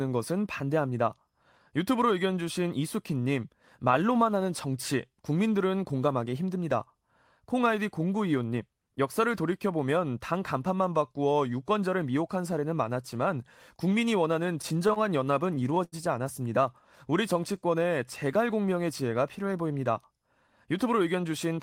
것은 반대합니다. 유튜브로 의견 주신 이수킨님, 말로만 하는 정치, 국민들은 공감하기 힘듭니다. 콩 아이디 0925님, 역사를 돌이켜보면 당 간판만 바꾸어 유권자를 미혹한 사례는 많았지만 국민이 원하는 진정한 연합은 이루어지지 않았습니다. 우리 정치권에 재갈공명의 지혜가 필요해 보입니다. 유튜브로 의견 주신